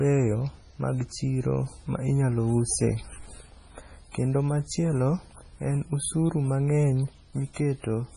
mabeyo mag chiro ma inyalo use. Kendo machielo, en osuru mang'eny miketo